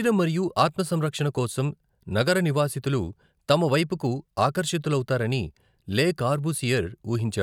మరియు ఆత్మ సంరక్షణ' కోసం నగర నివాసితులు తమ వైపుకు ఆకర్షితులవుతారని లే కార్బూసియర్ ఊహించాడు.